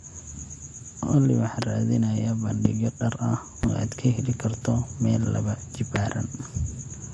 olly Waxaan raadinayaa bandhigyo dhar ah oo aad ka heli karto mayl laba jibaaran